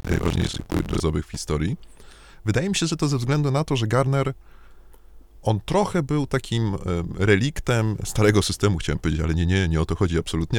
najważniejszych płyt jazzowych w historii. Wydaje mi się, że to ze względu na to, że Garner on trochę był takim y, reliktem starego systemu, chciałem powiedzieć, ale nie, nie, nie o to chodzi absolutnie,